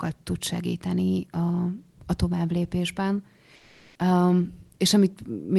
tud segíteni a, a tovább lépésben. Um, és amit